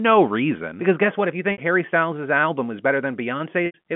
no reason. Because guess what? If you think Harry Styles' album was better than Beyonce's, it